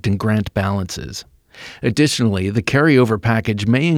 and grant balances. Additionally, the carryover package may